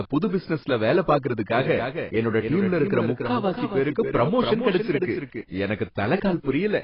புது பிசினஸ்ல வேலை பார்க்கறதுக்காக என்னோட டீம்ல இருக்குற முக்காவாசி பேருக்கு புரொமோஷன் கிடைச்சுருக்கு, எனக்கு தல கால் புரியல.